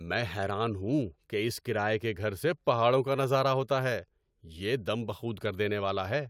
میں حیران ہوں کہ اس کرایے کے گھر سے پہاڑوں کا نظارہ ہوتا ہے۔ یہ دم بخود کردینے والا ہے!